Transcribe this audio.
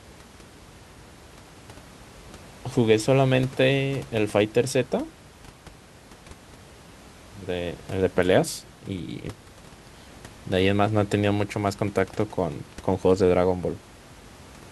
jugué solamente el Fighter Z de, el de peleas y de ahí en más no he tenido mucho más contacto con, con juegos de Dragon Ball.